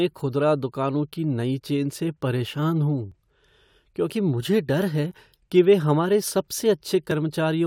खुदरा दुकानों की नई चेन से परेशान हूँ, क्योंकि मुझे डर है कि वे हमारे सबसे अच्छे कर्मचारियों